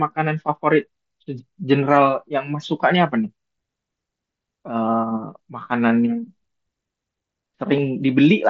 makanan favorit se- general yang mas sukanya apa nih? Eh, makanan yang sering dibeli